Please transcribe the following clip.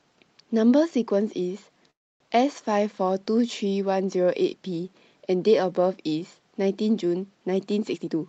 Number sequence IS S five four two three one Zero eight P and Date of birth IS nineteen June nineteen sixty two